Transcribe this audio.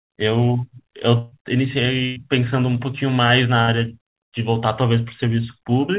Eu, eu iniciei pensando um pouquinho mais na área de voltar talvez para o serviço público,